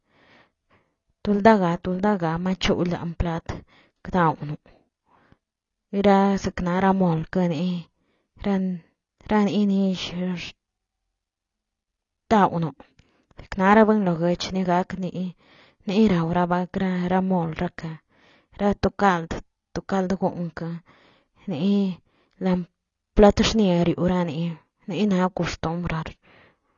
toldaga toldaga machogan malda plat nira siknara mold rarenill xtawno reknarawen lomech rakni nirawakmor knara ratokant to kald goonk lin plat xnia wrani nina koxtombra,